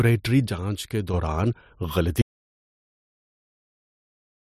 laboratory جانچ کے دوران غلطی